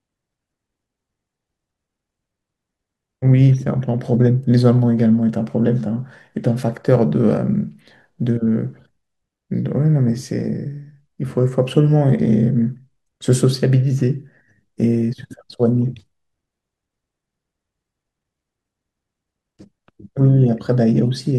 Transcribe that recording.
Oui, c'est un peu un problème. L'isolement également est un problème, est un, est un facteur de, euh, de, de- ouais, non, mais c'est, il faut, il faut absolument et, euh, se sociabiliser et se faire soigner. Oui, oui, après, bah, il y a aussi